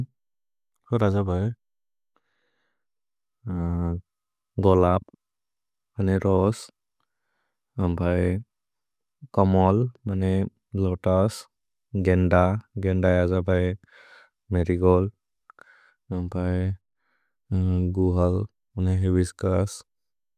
गोलप्, rose कमल्, lotus गेन्द। Marigold गुहल्, hibiscus